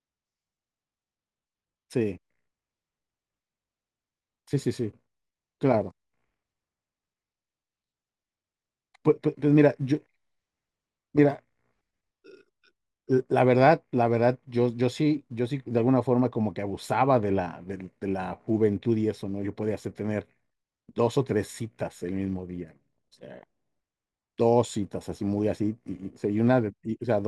Sí, sí, sí, sí, claro. Pues, pues- pues mira, yo, mira, l- la verdad, la verdad, yo, yo sí, yo sí de alguna forma como que abusaba de la, de, de la juventud y eso, ¿no? Yo podía hacer tener dos o tres citas el mismo día. O sea, dos citas así muy así, y, y- o sea, y una de- y- o sea,